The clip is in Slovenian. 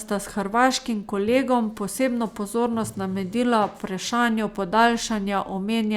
sta s hrvaškim kolegom posebno pozornost namenila vprašanju podaljšanja